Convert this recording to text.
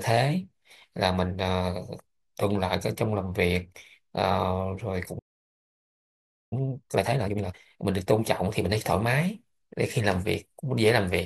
thế là mình uh, thuận lợi cái trong làm việc Ờ, rồi cũng cái lợi thế là ví dụ như là mình được tôn trọng thì mình thấy thoải mái để khi làm việc cũng dễ làm việc